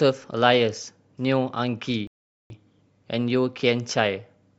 Elias Neo Anngee and Yeo Kian Chai